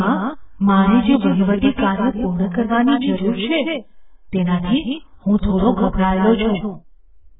સુધીમાં મારે જે વહીવટી કાર્ય પૂર્ણ કરવાની જરૂર છે તેનાથી હું થોડો ગભરાયેલો છું.